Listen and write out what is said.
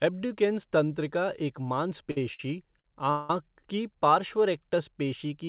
abducens तंत्रिका एक मांसपेशी, आँख के पार्श्व रेक्टस पेशी की